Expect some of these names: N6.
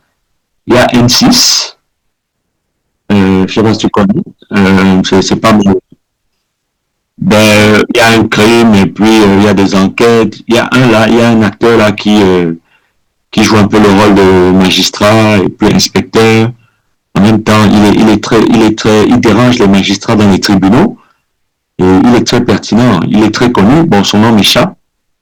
Il y a N6, euh, je sais pas si tu connais. Euh, c'est c'est pas mon. Ben, euh, il y a un crime et puis euh, il y a des enquêtes. Il y a un là, il y a un acteur là qui, euh, qui joue un peu le rôle de magistrat et puis inspecteur. En même temps, il est, il est très, il est très, il dérange les magistrats dans les tribunaux et il est très pertinent. Il est très connu. Bon, son nom m'échappe,